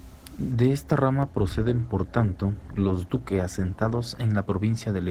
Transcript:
De esta rama proceden por tanto los Duque asentados en la provincia de